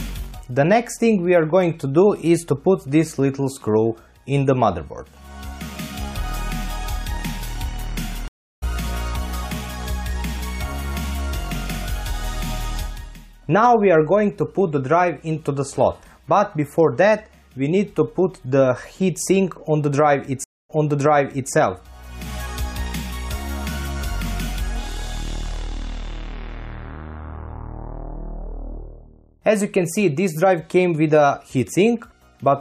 The next thing we are going to do is to put this little screw in the motherboard. Now we are going to put the drive into the slot, but before that we need to put the heatsink on the drive itself. As you can see, this drive came with a heatsink, but